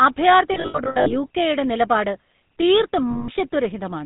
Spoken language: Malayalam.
അഭയാർത്ഥികളോടുള്ള യു.കെ.യുടെ നിലപാട് തീർത്തും മനുഷ്യത്വരഹിതമാണ്.